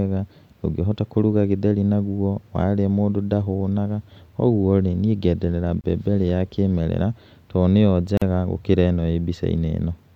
mwega ndũngĩhota kũruga gĩtheri naguo, warĩa mũndũ ndahũnaga. Koguo-rĩ niĩ ngenderera mbembe ĩrĩa ya kĩmerera tondũ nĩyo njega gũkĩra ĩno ĩrĩ mbica-inĩ ĩno.